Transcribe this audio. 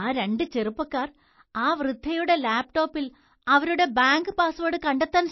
ആ രണ്ട് ചെറുപ്പക്കാർ ആ വൃദ്ധയുടെ ലാപ്ടോപ്പിൽ അവരുടെ ബാങ്ക് പാസ്വേഡ് കണ്ടെത്താൻ